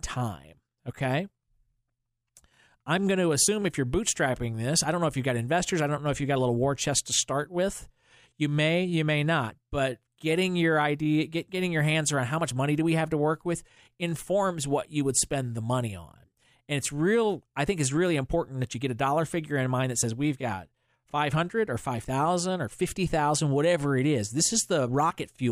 time. Okay. I'm going to assume if you're bootstrapping this, I don't know if you've got investors, I don't know if you've got a little war chest to start with. You may, you may not, but getting your idea, get, getting your hands around how much money do we have to work with informs what you would spend the money on. And it's real, I think is really important that you get a dollar figure in mind that says we've got 500 or 5,000 or 50,000, whatever it is. This is the rocket fuel